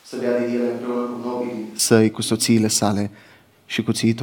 să bea din ele împreună cu nobilii săi, cu soțiile sale și cu țiitoarele